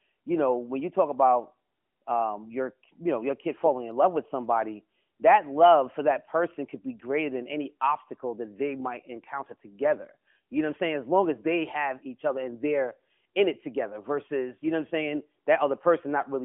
you know when you talk about um, your, you know, your kid falling in love with somebody, that love for that person could be greater than any obstacle that they might encounter together. You know what I'm saying? As long as they have each other and they're in it together versus, you know what I'm saying, that other person not really